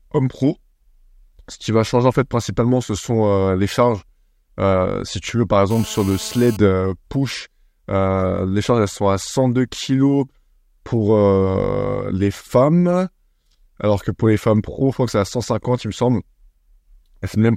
homme pro. Ce qui va changer en fait principalement, ce sont euh, les charges. Euh, si tu veux, par exemple, sur le sled euh, push, les charges elles sont à 102 kg pour les femmes, alors que pour les femmes pro, je crois que c'est à 150, il me semble. C'est le même